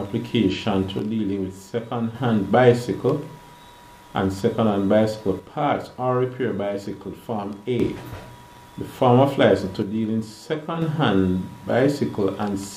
application to dealing with second-hand bicycle and second-hand bicycle parts or repair bicycle form A the former applies to dealing second-hand bicycle and